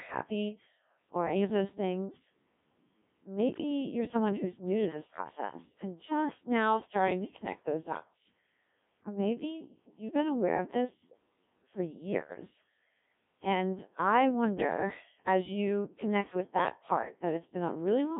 happy or any of those things. Maybe you're someone who's new to this process and just now starting to connect those dots. Or maybe you've been aware of this for years. And I wonder, as you connect with that part, that it's been a really long